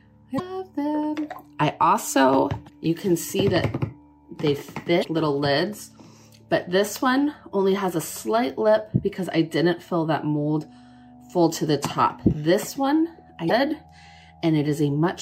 I love them. I also, you can see that they fit little lids. But this one only has a slight lip because I didn't fill that mold full to the top. This one I did, and it is a much